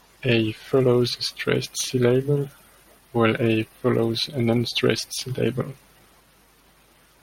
A follows a stressed syllable while a follows an unstressed syllable.